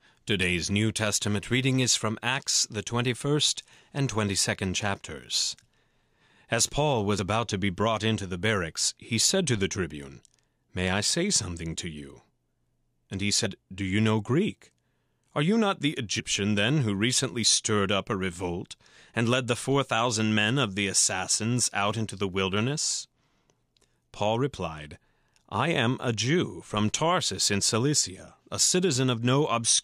Today's New Testament reading is from Acts, the 21st and 22nd chapters. As Paul was about to be brought into the barracks, he said to the tribune, May I say something to you? And he said, Do you know Greek? Are you not the Egyptian, then, who recently stirred up a revolt and led the 4,000 men of the assassins out into the wilderness? Paul replied, I am a Jew from Tarsus in Cilicia, a citizen of no obscure